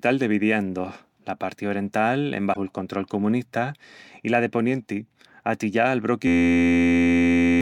devidía en dos, la parti orental, enbaxu'l control comunista, i la de ponienti, atillá al broqui